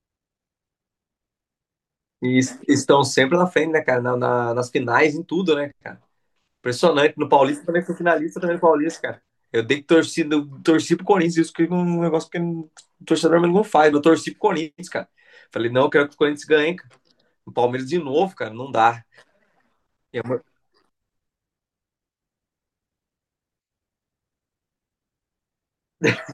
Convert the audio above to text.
eles estão sempre na frente, né, cara? Na- na- nas finais, em tudo, né, cara? Impressionante. No Paulista também fui finalista também no Paulista, cara. Eu dei torcida, eu torci pro Corinthians, isso que é um negócio que o torcedor não faz. Eu torci pro Corinthians, cara. Falei, não, eu quero que o Corinthians ganhe, cara. O Palmeiras de novo, cara, não dá. é uma-